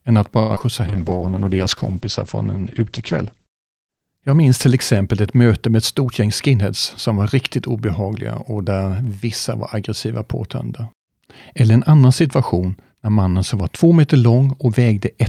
än att bara skjutsa hem barnen och deras kompisar från en utekväll. Jag minns till exempel ett möte med ett stort gäng skinheads som var riktigt obehagliga och där vissa var aggressiva påtända. Eller en annan situation när mannen som var två meter lång och vägde